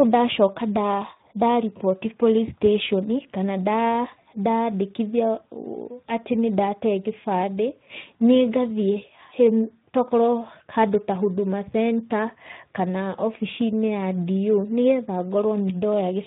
ndacoka nda ndariboti police station, kana nda ndandĩkithia atĩ nĩ ndatee gĩbandĩ, nĩ ngathiĩ tokorwo handũ ta Huduma Center, kana obici-inĩ ya DO, nĩgetha ngorwo nĩndoya